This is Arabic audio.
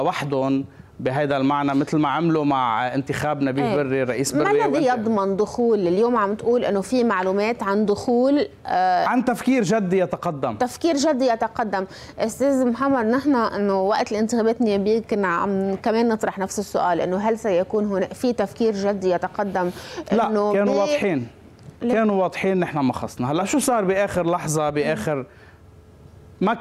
لوحدهم بهذا المعنى مثل ما عملوا مع انتخاب نبيه ايه. بري رئيس بري ما الذي يضمن دخول اليوم عم تقول انه في معلومات عن دخول آه عن تفكير جدي يتقدم تفكير جدي يتقدم استاذ محمد نحن انه وقت الانتخابات النيابيه كنا عم كمان نطرح نفس السؤال انه هل سيكون هنا في تفكير جدي يتقدم لا كانوا واضحين كانوا واضحين نحن ما خصنا هلا شو صار باخر لحظه باخر م. ما